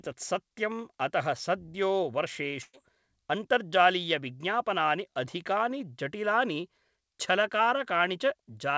सत्यम् अतः सद्यो वर्षेषु अन्तर्जालीयविज्ञापनानि अधिकानि जटिलानि छलकारकाणि च